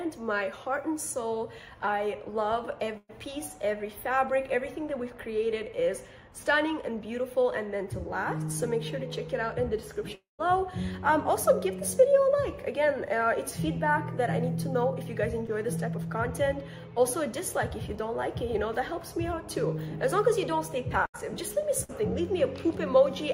my heart and soul. I love every piece, every fabric, everything that we've created is stunning and beautiful and meant to last so make sure to check it out in the description below um, also give this video a like again uh, it's feedback that I need to know if you guys enjoy this type of content also a dislike if you don't like it you know that helps me out too as long as you don't stay passive just leave me something leave me a poop emoji